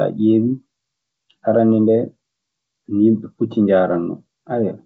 a ƴeewi, arannde ndee yyimɓe pucci njaarannoo.